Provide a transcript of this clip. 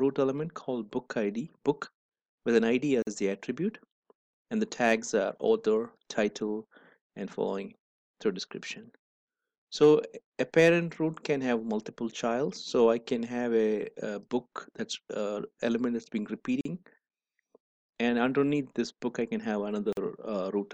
root element called book ID book with an ID as the attribute and the tags are author title and following through description so a parent root can have multiple childs. So I can have a, a book that's uh, element that's being repeating. And underneath this book, I can have another uh, root